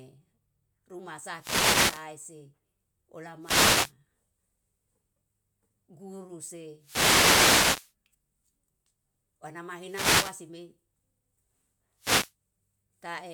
ruma saki sesaise ola ma guru'se. Wan mahina rua si mei ta'e